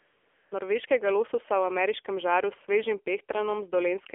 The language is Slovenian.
Norveškega lososa v ameriškem žaru s svežim pehtranom z dolenjskega